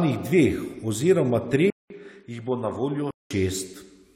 dveh oziroma treh jih bo na voljo šest.